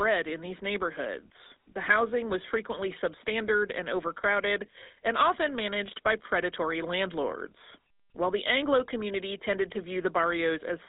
in these neighborhoods. The housing was frequently substandard and overcrowded, and often managed by predatory landlords. While the Anglo community tended to view the barrios as